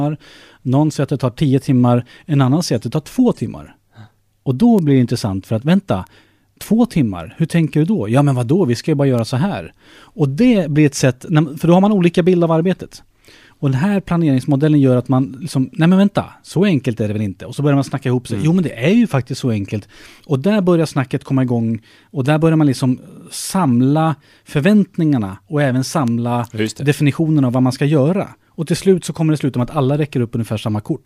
någon säger att det tar tio timmar, en annan säger att det tar två timmar. Och då blir det intressant för att vänta, två timmar, hur tänker du då? Ja men vad då? vi ska ju bara göra så här. Och det blir ett sätt, för då har man olika bilder av arbetet. Och den här planeringsmodellen gör att man liksom, nej men vänta, så enkelt är det väl inte? Och så börjar man snacka ihop sig, mm. jo men det är ju faktiskt så enkelt. Och där börjar snacket komma igång och där börjar man liksom samla förväntningarna och även samla definitionen av vad man ska göra. Och till slut så kommer det sluta med att alla räcker upp ungefär samma kort,